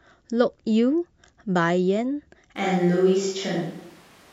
Loke Yew Bai Yan and Louis Chen